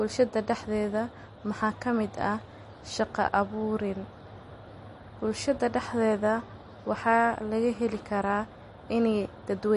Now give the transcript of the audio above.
bulshada daxdedha, maxa kamid ah shaqa aburin bulshada daxdedha maxa laga heli kara inay dad